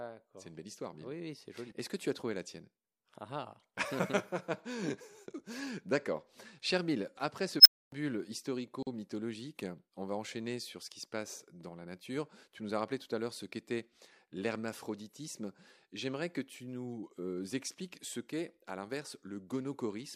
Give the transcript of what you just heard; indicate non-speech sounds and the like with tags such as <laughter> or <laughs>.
D'accord. C'est une belle histoire, bien. Oui, c'est joli. Est-ce que tu as trouvé la tienne ah, ah. <laughs> D'accord. Cher Bill, après ce préambule historico-mythologique, on va enchaîner sur ce qui se passe dans la nature. Tu nous as rappelé tout à l'heure ce qu'était l'hermaphroditisme. J'aimerais que tu nous euh, expliques ce qu'est, à l'inverse, le gonochorisme